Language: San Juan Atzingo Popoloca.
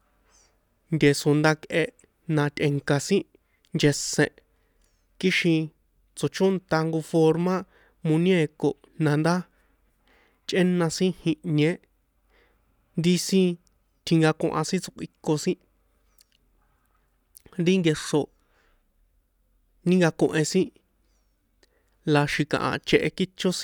Nteso nda̱kꞌe na tꞌe̱nka̱ sin nchesen kixin tsochónta jnko forma muñeko na ndá chꞌéna sin jihnié ri sin tjinkakohan sin tsokꞌuikon sin ri nkexro nínkakohen sin la xi̱kaha chꞌehe kícho